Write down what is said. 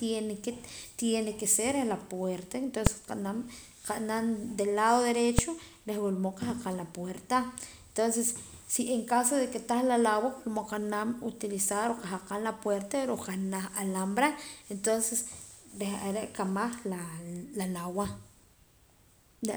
tiene que ser reh la puq puerta entonces qanaam de lado derecho reh wula mood qa jakaam la puerta entonces si en caso de que tah la lawaa wula mood qa naam utilizar janaj alambra entonces reh are' nrukamaj la